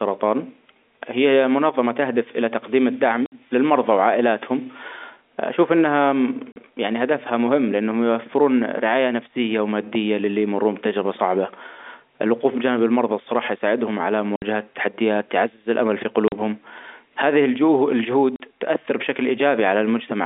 ال-السرطان هيا منظمة تهدف إلي تقديم الدعم للمرظي وعائلاتهم ، أشوف أنها يعني هدفها مهم لأنهم يوفرون رعاية نفسية ومادية للي يمرون بتجربة صعبة. الوقوف جانب المرظي الصراحة يساعدهم علي مواجهة التحديات يعزز الأمل في قلوبهم ، هذه الجه-الجهود تأثر بشكل إيجابي علي المجتمع